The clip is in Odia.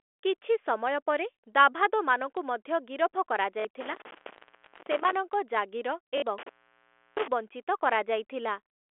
କିଛି ସମୟ ପରେ, ଦାଭାଦମାନଙ୍କୁ ମଧ୍ୟ ଗିରଫ କରାଯାଇଥିଲା ସେମାନଙ୍କ ଜାଗୀର ଏବଂ ବଞ୍ଚିତ କରାଯାଇଥିଲା ।